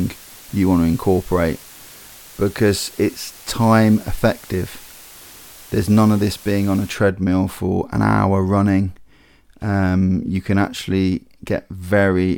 you want to incorporate because it's time effective. There's none of this being on a treadmill for an hour running. Um, you can actually get very,